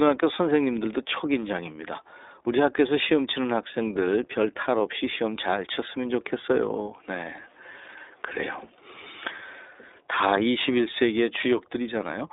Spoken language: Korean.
고등학교 선생님들도 초긴장입니다. 우리 학교에서 시험 치는 학생들 별 탈 없이 시험 잘 쳤으면 좋겠어요. 네. 그래요. 다 21세기의 주역들이잖아요.